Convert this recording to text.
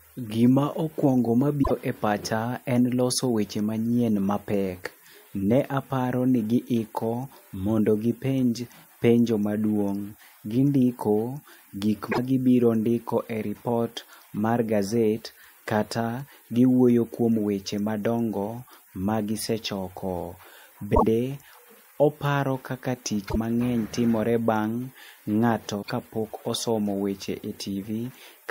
Gima okwongo ma e pacha en loso weche manyien mapek. Ne aparo ni gi iko mondo gipenj penjo maduong'. Gindiko gik gibiro ndiko e ripot mar gazet kata, giwuoyo kuom weche madongo ma gisechoko. Bende oparo kaka tich mangény timore bang' ngáto ka pok osomo wach e TV